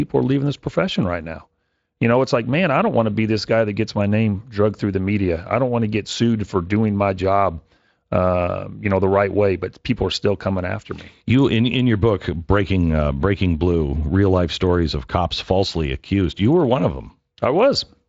people are leaving this profession right now. You know, it's like, man, I don't want to be this guy that gets my name drugged through the media. I don't want to get sued for doing my job. Uh, you know the right way, but people are still coming after me. You in in your book, breaking uh, breaking blue, real life stories of cops falsely accused. You were one of them. I was.